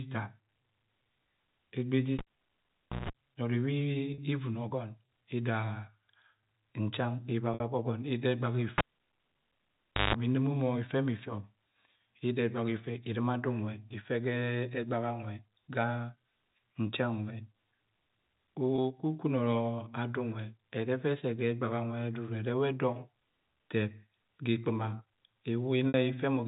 itad, egba ẹjẹ nọrọ iwa ivono ọgọn ida nchang ibaga ga ọgọn. Ida ẹgbaga ifẹ inɨmomọ, ifẹ mọ ifiọm. Iji ida egbaga ifẹ, irɨma aduk nwe ife ga ẹgbaga ifẹ, irɨma aduk nwẹ ẹrẹ ẹwa ẹ dọng ɨẹb ga egbɨma